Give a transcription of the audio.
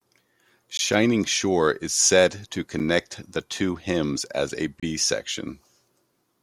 "Shining Shore" is said to connect the two hymns as a B section.